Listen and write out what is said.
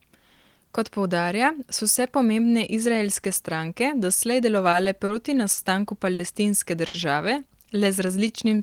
Kot poudarja, so vse pomembne izraelske stranke doslej delovale proti nastanku palestinske države, le z različnim